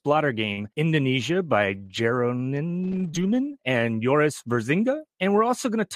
Splotter game Indonesia by Jeroen Doumen and Joris Wiersinga. And we're also going to